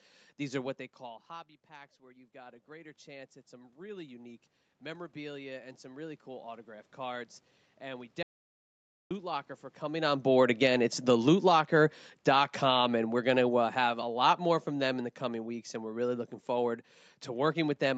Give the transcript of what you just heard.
These are what they call hobby packs, where you've got a greater chance at some really unique memorabilia and some really cool autograph cards. And we definitely Loot Locker for coming on board. Again, it's the Locker.com. Um, and we're going to uh, have a lot more from them in the coming weeks. And we're really looking forward to working with them on ne-